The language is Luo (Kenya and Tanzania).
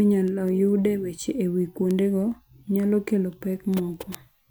minyalo yude weche e wi kuondego, nyalo kelo pek moko.